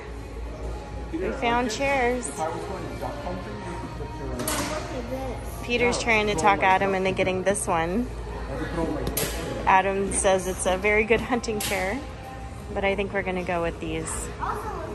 We found chairs. Peter's trying to talk Adam into getting this one. Adam says it's a very good hunting chair, but I think we're going to go with these.